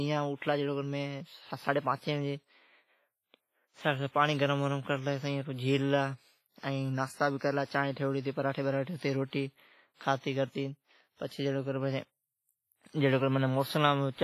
اوٹھلا سیاڑیم پاڑین گرم کرلی جھیللا۔ پراٹھی روٹی ڈجی کھالی پچھی منین سومراسرام